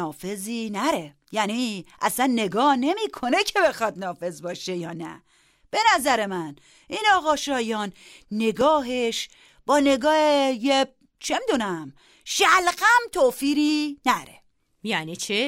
نافذی نره یعنی اصلا نگاه نمیکنه که بخواد نافذ باشه یا نه به نظر من این آقا شایان نگاهش با نگاه یه چه میدونم شلقم توفیری نره یعنی چه؟